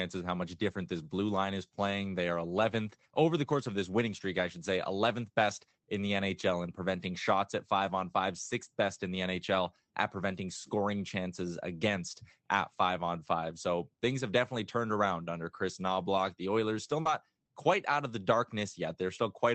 chances, how much different this blue line is playing. They are 11th over the course of this winning streak, I should say, 11th best in the NHL in preventing shots at five on five, sixth best in the NHL at preventing scoring chances against at five on five. So things have definitely turned around under Kris Knoblauch. The Oilers still not quite out of the darkness yet. They're still quite